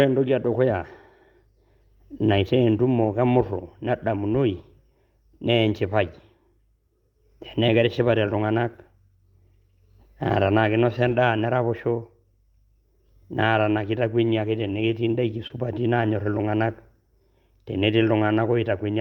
entoki e dukuya naitaa entumo kemuru nedamunoyu naa enchipai, enee ketishipate iltung'anak naa tenaake inosa endaa neraposho, naa tenake itakueniaki tenetii indaiki supati naanyor iltung'anak, tenetii iltung'anak oitakuenia